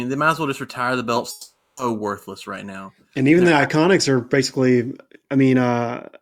they might as well just retire the belts. worthless right now. And even They're- the Iconics are basically. I mean, uh,